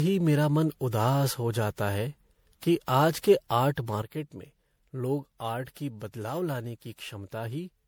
ही मेरा मन उदास हो जाता है कि आज के आर्ट मार्केट में लोग आर्ट की बदलाव लाने की क्षमता ही